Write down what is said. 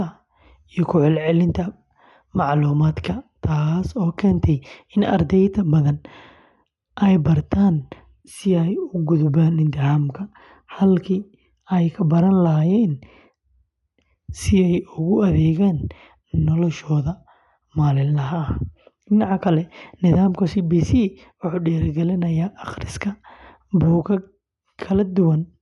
iyo ku celcelinta macluumaadka, taasoo keentay in arday badan ay bartaan si ay u gudbaan imtixaan, halkii ay ka baran lahaayeen si ay ugu adeegaan noloshooda maalinlaha ah. Dhinaca kale, nidaamka CBC wuxuu dhiirrigelinayaa akhriska buugaag kala duwan